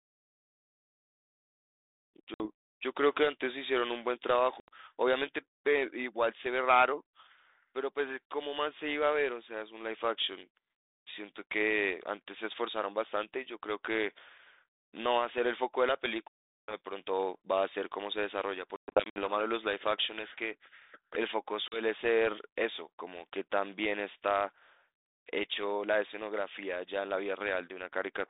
Yo, yo creo que antes hicieron un buen trabajo. Obviamente pe- igual se ve raro, pero pues de cómo más se iba a ver, o sea, es un live action. Siento que antes se esforzaron bastante y yo creo que no va a ser el foco de la película, de pronto va a ser cómo se desarrolla, porque también lo malo de los live action es que El foco suele ser eso, como que también está hecho la escenografía ya en la vida real de una caricatura,